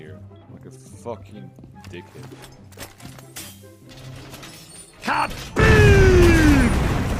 here like a fucking dickhead. Cut!